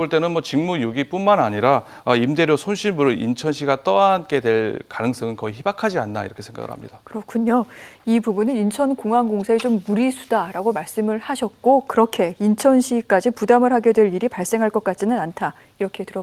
볼 때는 뭐 직무유기뿐만 아니라 아, 임대료 손실물을 인천시가 떠안게 될 가능성은 거의 희박하지 않나 이렇게 생각을 합니다. 그렇군요. 이 부분은 인천공항공사의 좀 무리수다라고 말씀을 하셨고 그렇게 인천시까지 부담을 하게 될 일이 발생할 것 같지는 않다 이렇게